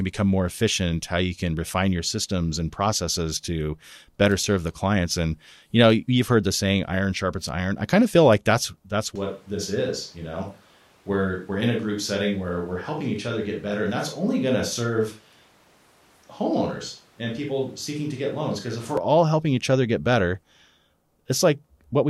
become more efficient, how you can refine your systems and processes to better serve the clients. And you know, you've heard the saying iron sharpens iron. I kind of feel like that's that's what this is, you know. We're we're in a group setting where we're helping each other get better and that's only going to serve homeowners and people seeking to get loans because if we're all helping each other get better, it's like what we